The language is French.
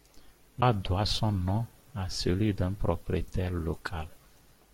voie doit son nom à celui d'un propriétaire local.